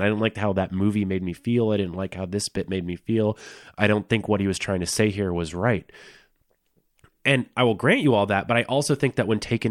I don't like how that movie made me feel. I didn't like how this bit made me feel. I don't think what he was trying to say here was right." And I will grant you all that, but I also think that when taken